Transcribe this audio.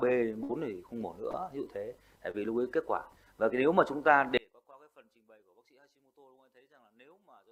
b bốn thì không mổ nữa như thế tại vì lưu ý kết quả và cái nếu mà chúng ta để qua qua cái phần trình bày của bác sĩ Hashimoto chúng ta thấy rằng là nếu mà giai đoạn